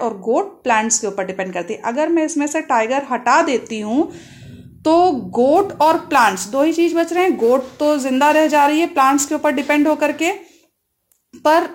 और गोट प्लांट्स के ऊपर डिपेंड करती है अगर मैं इसमें से टाइगर हटा देती हूँ तो गोट और प्लांट्स दो ही चीज़ बच रहे हैं गोट तो ज़िंदा रह जा रही है प्लांट्स के ऊपर डिपेंड होकर के पर